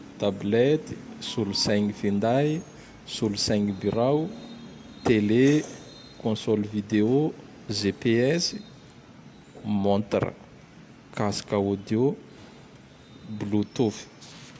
tablety, solosaigne finday, solosaigne birao, tele, kônsôly vidéo, GPS, Montre.